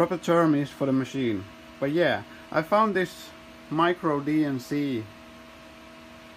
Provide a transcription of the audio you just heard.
proper term is for the machine. But yeah, I found this micro DNC